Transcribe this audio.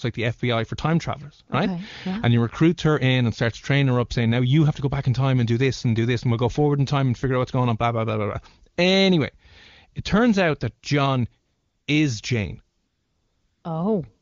like the FBI for time travelers, right? Okay, yeah. And you recruit her in and starts training her up, saying, now you have to go back in time and do this and do this, and we'll go forward in time and figure out what's going on, blah, blah, blah, blah, blah. Anyway, it turns out that John is Jane. Oh.